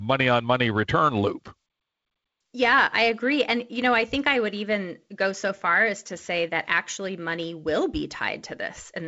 money on money return loop. Yeah, I agree. And, you know, I think I would even go so far as to say that actually money will be tied to this in